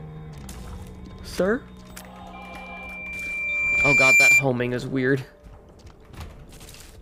Sir? Oh god, that homing is weird.